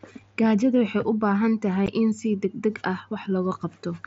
Gaajada waxay u baahan tahay in si degdeg ah wax looga qabto.